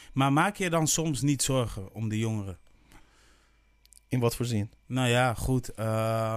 Maar maak je dan soms niet zorgen om de jongeren? In wat voor zin? Nou ja, goed. Ehm,